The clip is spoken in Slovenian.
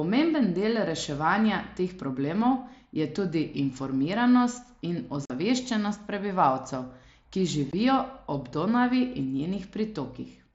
Pomemben del reševanja teh problemov je tudi informiranost in ozaveščenost prebivalcev, ki živijo ob Donavi in njenih pritokih.